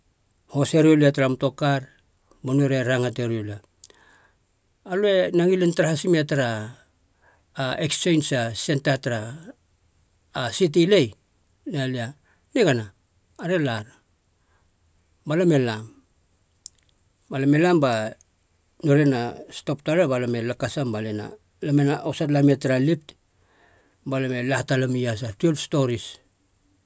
Hose riolia tara motokar ba nori e rangate riolia, alöe na ngilin tara has mia tara ekseins senta tara a siti lae? Nalia, nigana are lara, balam e lam, balam e lam ba noriena stop talar balam lakasam balena lamena osa talamia tara lip. Balam e la talam iasa, twelve stories.